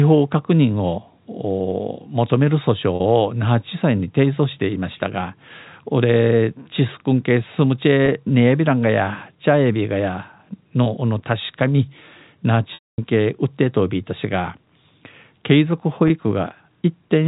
法確認を求める訴訟を那覇地裁に提訴していましたが俺チス君けスムチェネエビランガやチャエビガやのの確かみ那覇地け、うってとびいたしが継続保育が一転